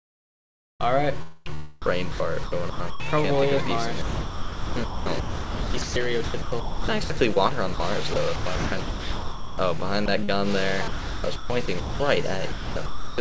Alright brain fart going on. Probably Can't think of a Mars. name. Mm, no. Just to be stereotypical. It's not exactly water on Mars though. That's why I'm kind of just thinking. Oh, behind that gun there, I was pointing right at you. That was